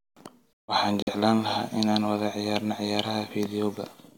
Waxaan jeclaan lahaa inaan wada ciyaarno ciyaaraha fiidiyowga